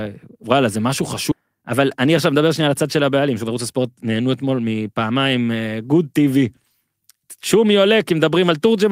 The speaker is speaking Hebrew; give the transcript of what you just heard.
וואלה, זה משהו חשוב, אבל אני עכשיו מדבר שנייה על הצד של הבעלים, שוב, ערוץ הספורט נהנו אתמול מפעמיים גוד uh, טיווי. שומי עולה כי מדברים על תורג'מן